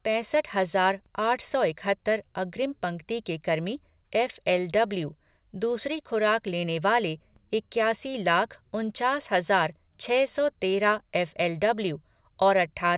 पैंसठ हजार आट सौ इक्हत्तर अग्रिम पंक्ति के कर्मी एफएलडब्ल्यू, दूसरी खुराक लेने वाले इक्यासी लाख उनचास हजार छः सौ तेरह एफएलडब्ल्यू और अठारह